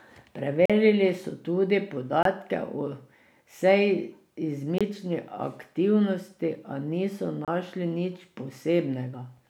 Preverili so tudi podatke o seizmični aktivnosti, a niso našli nič posebnega.